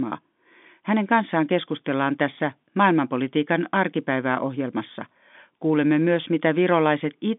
Hänen kanssaan keskustellaan tässä maailmanpolitiikan arkipäivää ohjelmassa. Kuulemme myös, mitä virolaiset itse